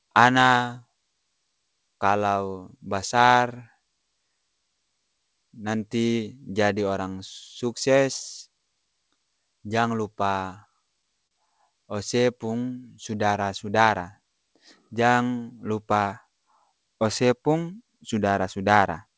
ana, kalau basar nanti jadi orang sukses, jang lupa ose pung' sudara-sudara, jang lupa ose pung! Sudara-sudara,